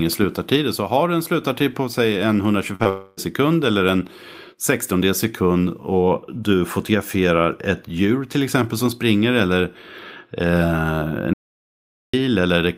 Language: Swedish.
slutartider. Så har du en slutartid på sig en 125 sekund eller en 16 sekund och du fotograferar ett djur till exempel som springer eller eh, en bil eller det